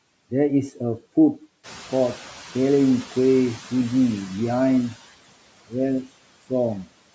there is a food court selling Kuih Suji behind Rayshawn